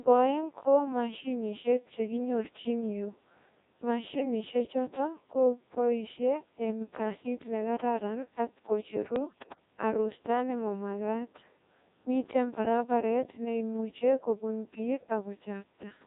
Nebo aeng ko mashinisiek che kinyorchin yu. Mashinisiechoto koboisie en kasit ne kararan ak kocheru arusta ne magat. Miten barabaret neimuche kobun biik ak kochakta.